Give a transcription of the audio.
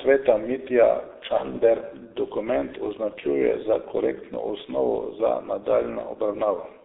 sveta Mitja Čander dokument označuje za korektno osnovo za nadaljnjo obravnavo.